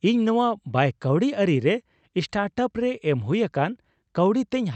ᱤᱧ ᱱᱚᱶᱟ ᱵᱟᱹᱭ ᱠᱟᱹᱣᱰᱤ ᱟᱹᱨᱤ ᱨᱮ ᱥᱴᱟᱨᱴᱟᱯ ᱨᱮ ᱮᱢ ᱦᱩᱭᱩᱜ ᱠᱟᱱ ᱠᱟᱹᱣᱰᱤ ᱛᱮᱧ